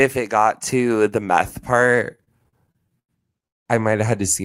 if it got to the meth part, I might have had to see